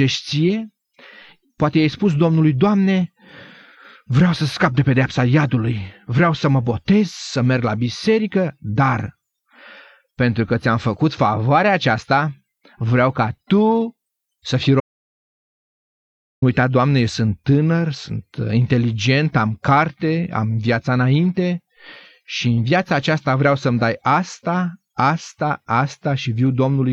ție? Poate i-ai spus Domnului, Doamne, vreau să scap de pedeapsa iadului, vreau să mă botez, să merg la biserică, dar pentru că ți-am făcut favoarea aceasta, vreau ca tu să fii robul uita, Doamne, eu sunt tânăr, sunt uh, inteligent, am carte, am viața înainte și în viața aceasta vreau să-mi dai asta, asta, asta și viu Domnului